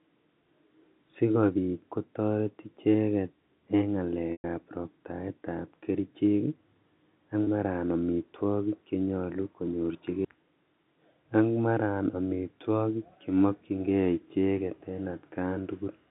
sikobit kotoret icheget eng' ng'alekab roptaetab kerichek ak mara ak omitwokik chenyolu konyorchigei ak mara omitwokik chemokchingei icheget en atkantugul